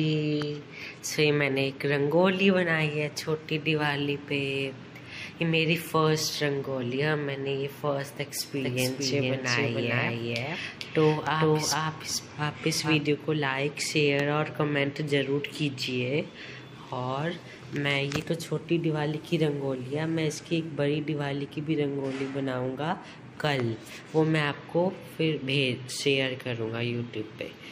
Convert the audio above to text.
सो ये मैंने एक रंगोली बनाई है छोटी दिवाली पे ये मेरी फर्स्ट रंगोली है मैंने ये फर्स्ट एक्सपीरियंस ये बनाई है तो आप इस आप इस वीडियो को लाइक शेयर और कमेंट ज़रूर कीजिए और मैं ये तो छोटी दिवाली की रंगोली है मैं इसकी एक बड़ी दिवाली की भी रंगोली बनाऊंगा कल वो मैं आपको फिर भेज शेयर करूँगा यूट्यूब पे